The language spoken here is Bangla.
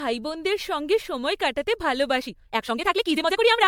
ভাইবোনদের সঙ্গে সময় কাটাতে ভালোবাসি। একসঙ্গে থাকলে কি যে মজা করি আমরা!